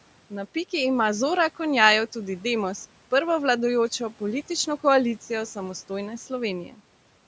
Na piki ima Zora Konjajev tudi Demos, prvo vladajočo politično koalicijo samostojne Slovenije.